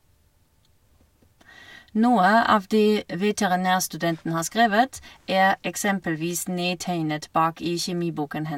Noe av det veterinærstudenten har skrevet, er eksempelvis nedtegnet bak i kjemiboken